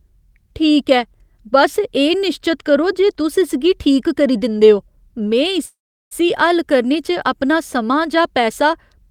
ठीक ऐ, बस्स एह् निश्चत करो जे तुस इसगी ठीक करी दिंदे ओ। में इस्सी हल्ल करने च अपना समां जां पैसा